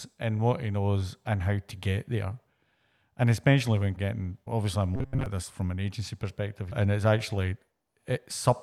in what he knows and how to get there. And especially when getting, obviously, I'm looking at this from an agency perspective, and it's actually, it